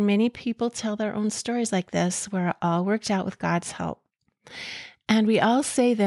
many people tell their own stories like this where it all worked out with God's help. And we all say